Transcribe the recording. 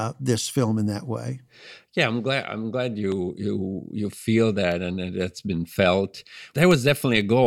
this film in that way? Yeah, I'm glad. I'm glad you you you feel that, and that's been felt. That was definitely a